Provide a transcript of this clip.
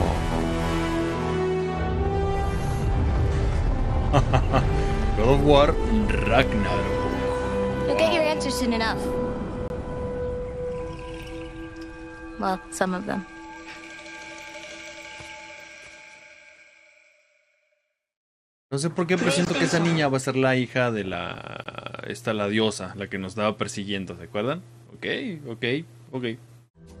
Oh. God of War Ragnarok. get your soon enough. some No sé por qué siento que esa niña va a ser la hija de la... Esta, la diosa, la que nos estaba persiguiendo, ¿se acuerdan? Ok, ok, ok.